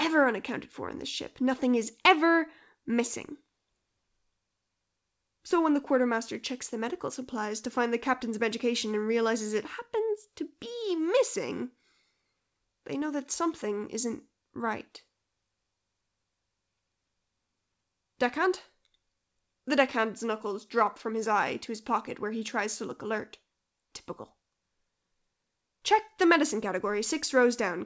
ever unaccounted for in this ship. Nothing is ever missing. So when the quartermaster checks the medical supplies to find the captain's medication and realizes it happens to be missing, they know that something isn't right. Deckhand. The deckhand's knuckles drop from his eye to his pocket where he tries to look alert. Typical. Check the medicine category, six rows down.